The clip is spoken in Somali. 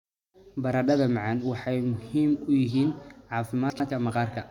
Baradhada macaan waxay muhiim u yihiin caafimaadka maqaarka.